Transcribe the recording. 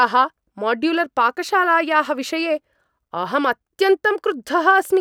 माड्युलर्पाकशालायाः विषये अहं अत्यन्तं क्रुद्धः अस्मि।